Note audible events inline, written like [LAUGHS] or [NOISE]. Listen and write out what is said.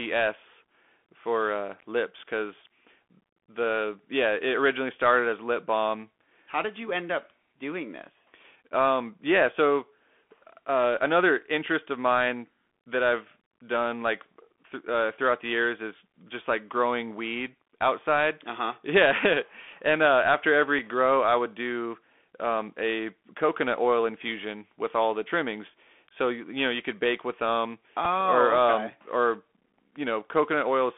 S for uh, lips because the yeah, it originally started as Lip Balm. How did you end up doing this? Um, yeah, so uh, another interest of mine that I've done like th- uh, throughout the years is just like growing weed outside. Uh-huh. [LAUGHS] Yeah. and uh, after every grow, I would do um, a coconut oil infusion with all the trimmings. So you, you know you could bake with them. Oh, or, um, okay. um, or you know coconut oil is